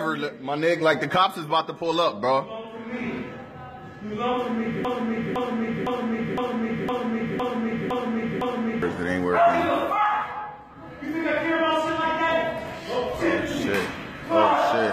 my nigga, like the cops is about to pull up, bro. You love me. You words, it ain't working. You think I care about shit like that? Oh, shit. Oh, shit.